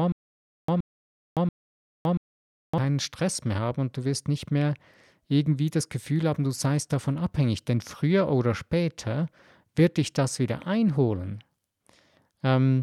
keinen Stress mehr haben und du wirst nicht mehr irgendwie das Gefühl haben, du seist davon abhängig, denn früher oder später wird dich das wieder einholen. Ähm,